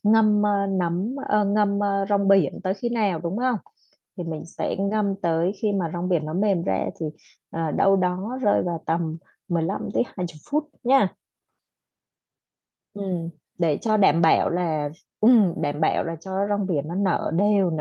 ngâm ờ, nấm ờ, ngâm ờ, rong biển tới khi nào đúng không thì mình sẽ ngâm tới khi mà rong biển nó mềm ra thì ờ, đâu đó rơi vào tầm 15 tới 20 phút nha ừ. để cho đảm bảo là ừ, đảm bảo là cho rong biển nó nở đều